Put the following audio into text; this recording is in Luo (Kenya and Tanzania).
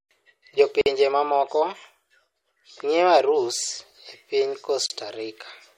Jo pinje mamoko ng'iewo arus e piny Costa Rica